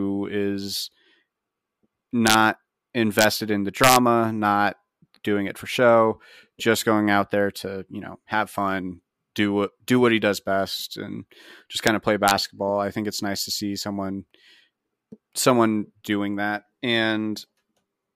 who is not invested in the drama, not doing it for show, just going out there to, you know, have fun, do what do what he does best and just kind of play basketball. I think it's nice to see someone someone doing that and